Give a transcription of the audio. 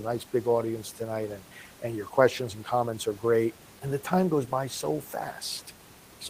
nice big audience tonight, and and your questions and comments are great. And the time goes by so fast, so